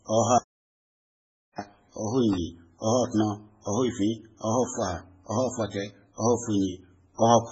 oha oha oyin oha otno oha ofin oha ofuha oha ofote oha ofuyin oha ookobo oha okobo achen oha okobo